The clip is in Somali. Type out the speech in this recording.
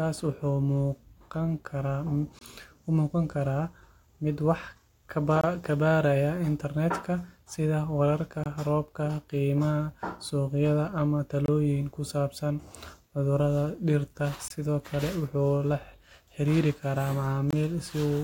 wuxuu u muuqan karaa mid wax ka baaraya internet-ka sida wararka roobka qiimaha suuqyada ama talooyin ku saabsan cudurrada dhirta sidoo kale wuxuu la xiriiri karaa macaamiil si